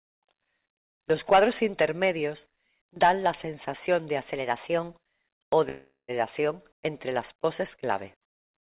Los cuadros intermedios dan la sensación de aceleración o desaceleración entre las poses clave.